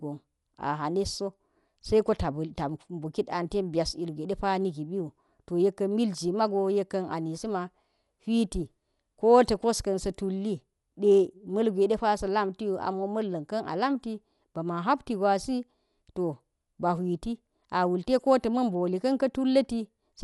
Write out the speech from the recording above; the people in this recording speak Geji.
ilgon a hanet so sai ko ta mbokit an ten byas ilgwe dep ani gibi wu, to yeka̱n mil gi ma ko ta̱ kos kan sa tulli depa sa lamti amo mal lank am a lamti ba man hapti gwasito ba hwiti a wul tiɗe